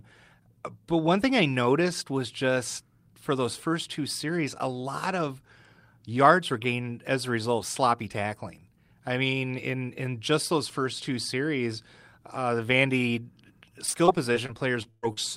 But one thing I noticed was just for those first two series, a lot of yards were gained as a result of sloppy tackling. I mean, in in just those first two series, uh, the Vandy skill position players broke so